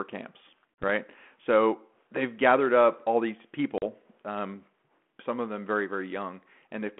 camps, right? So they've gathered up all these people, um, some of them very, very young, and they've